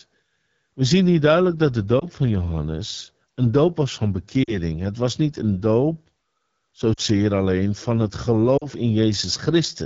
We zien hier duidelijk dat de doop van Johannes een doop was van bekering. Het was niet een doop zozeer alleen van het geloof in Jezus Christus.